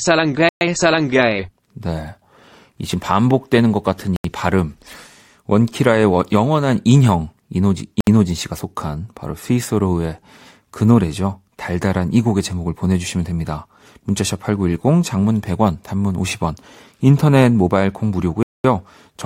사랑가사랑가 네. 이 지금 반복되는 것 같은 이 발음. 원키라의 영원한 인형, 이노지, 이노진 씨가 속한 바로 스위스로우의 그 노래죠. 달달한 이 곡의 제목을 보내주시면 됩니다. 문자샵 8910, 장문 100원, 단문 50원, 인터넷 모바일 콩 무료고요.